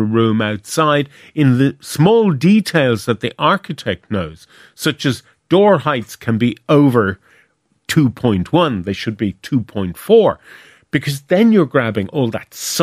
room outside, in the small details that the architect knows, such as door heights can be over 2.1, they should be 2.4, because then you're grabbing all that